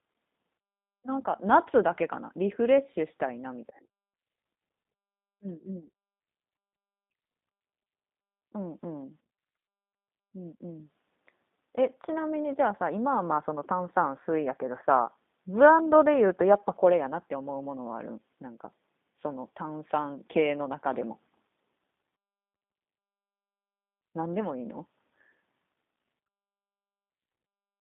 なんか夏だけかな。リフレッシュしたいなみたいうんうんな。うんうん。うんうん。え、ちなみにじゃあさ、今はまあその炭酸水やけどさ、ブランドで言うとやっぱこれやなって思うものはあるんなんか、その炭酸系の中でも。何でもいいの